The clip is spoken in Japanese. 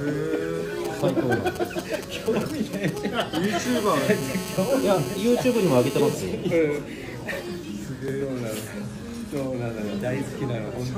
え最高なんです。興味ないじゃん。ユーチューバー。いや、ユーチューブにも上げてますよ。すげえ。そうなの。そうなの。大好きなの。本